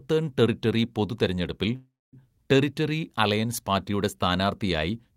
northern Territory പൊതുതെരഞ്ഞെടുപ്പിൽ Territory Alliance പാർട്ടിയുടെ സ്ഥാനാർത്ഥിയായി